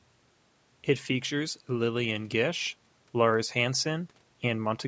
It features Lillian Gish, Lars Hanson and